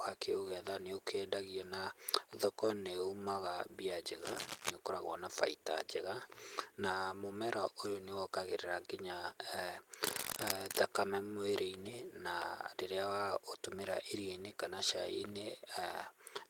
wakĩũgetha nĩ ũkĩendagio na thoko nĩ ũmaga mbia njega, nĩ ũkoragwo na baita njega, na mũmera ũyũ nĩ wongagĩrĩra nginya thakame mwĩrĩ-inĩ, na rĩrĩa waũtũmĩra irio-inĩ kana cai-inĩ,